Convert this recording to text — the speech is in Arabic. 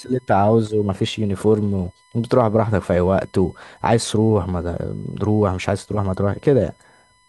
اللي انت عاوزه وما فيش يونيفورم وبتروح براحتك في اي وقت وعايز تروح ما د- تروح مش عايز تروح ما تروح كده يعني